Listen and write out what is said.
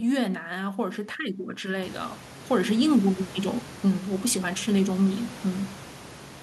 越南啊，或者是泰国之类的，或者是印度那种。嗯，我不喜欢吃那种米。嗯